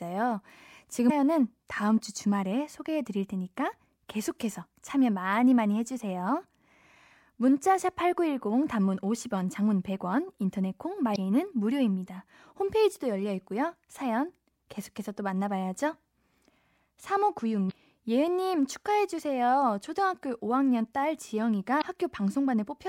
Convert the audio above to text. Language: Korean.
있어요. 지금 사연은 다음 주 주말에 소개해 드릴 테니까 계속해서 참여 많이 많이 해주세요. 문자샵 8910 단문 50원, 장문 100원, 인터넷 콩, 마이케이는 무료입니다. 홈페이지도 열려 있고요. 사연 계속해서 또 만나봐야죠. 3596님, 예은님 축하해주세요. 초등학교 5학년 딸 지영이가 학교 방송반에